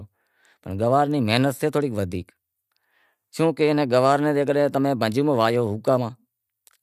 گوار ری محنت سے تھوڑی ودھیک شوں کہ ای گوار نیں تمیں اوکاں ماں واہویو